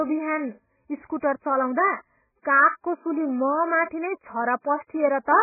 बिहान स्कुटर चलाउँदा कागको सुली ममाथि नै छरपस्टिएर त